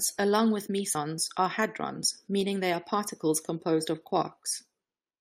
along with mesons, are hadrons, meaning they are particles composed of quarks.